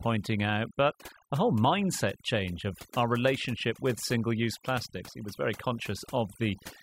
pointing out, but a whole mindset change of our relationship with single use plastics. He was very conscious of the